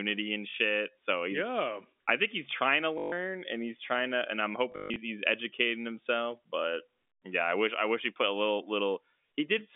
Unity and shit. So yeah, I think he's trying to learn, and he's trying to, and I'm hoping he's he's educating himself. But yeah, I wish I wish he put a little little. He did